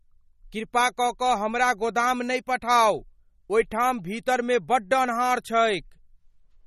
कृपा क के हमरा गोदाम नहि पठाउ। ओहिठाम भीतर मे बड्ड अन्हार छैक।